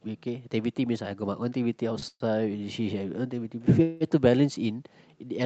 activity means I got my own activity outside she have her own activity we have to balance in at the end